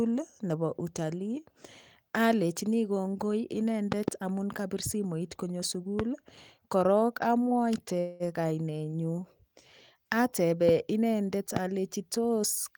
nebo utalii alechini kongoi inendet amun kapir simoit konyo sukul korok amwaite kanenyu atebee inendet alechi tos